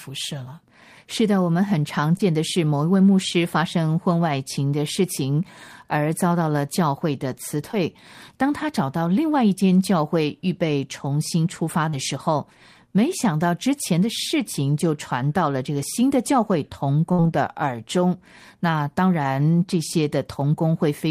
服侍了。是的，我们很常见的是，某一位牧师发生婚外情的事情，而遭到了教会的辞退。当他找到另外一间教会预备重新出发的时候。没想到之前的事情就传到了这个新的教会童工的耳中，那当然这些的童工会非